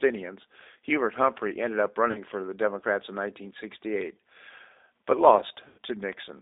Palestinians. Hubert Humphrey ended up running for the Democrats in 1968, but lost to Nixon.